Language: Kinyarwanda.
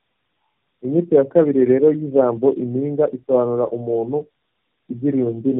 Inyito ya kabiri rero y’ijambo impinga isobanura ‘umuntu ugirira undi